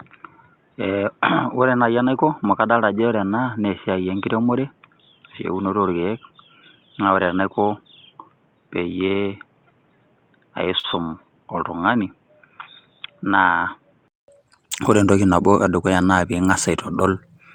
Eh ore nai enaiko amu kadolta ajo ore ena nesiai enkiremore, ashu eunoto orkeek, na ore enaiko peyie aisum oltung'ani, naa ore entoki nabo edukuya naa ping'asa aitodol